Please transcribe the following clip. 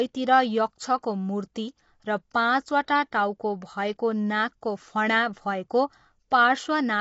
दुवैतिर यक्षको मूर्ति र पाँचवटा टाउको भएको नागको फणा भएको पार्श्वनाथको